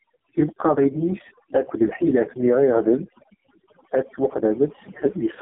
Tineqqadin-is akked lḥilat n iɣiɣden ad ttwaxedment s ddheb